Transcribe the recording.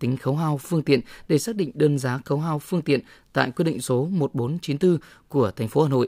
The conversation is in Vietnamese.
tính khấu hao phương tiện để xác định đơn giá khấu hao phương tiện tại quyết định số 1494 của thành phố Hà Nội,